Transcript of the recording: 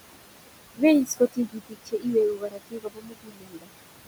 Veins ko tigitk che iwegu korotik kopa muguleldo.